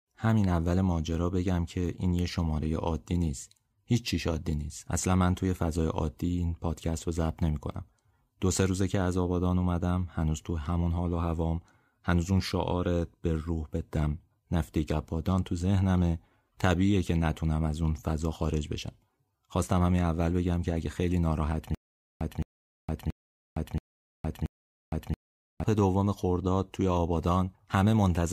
همین اول ماجرا بگم که این یه شماره عادی نیست هیچ چیش عادی نیست اصلا من توی فضای عادی این پادکست رو ضبط نمیکنم دو سه روزه که از آبادان اومدم هنوز تو همون حال و هوام هنوز اون شعار به روح بدم نفتی آبادان تو ذهنمه طبیعیه که نتونم از اون فضا خارج بشم خواستم همین اول بگم که اگه خیلی ناراحت صبح دوم خورداد توی آبادان همه منتظر